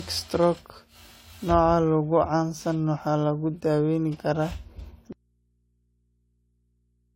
stroke, nooca ugu caansan, waxaa lagu daweyn karaa